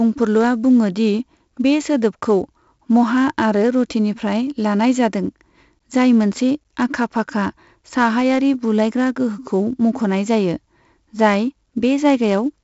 बुंफुरलुआ बुङो दि बे सोदोबखौ 'महा' आरो 'रथी'निफ्राय लानाय जादों, जाय मोनसे आखा फाखा साहायारि बुलायग्रा गोहोखौ मुंख'नाय जायो, जाय बे जायगायाव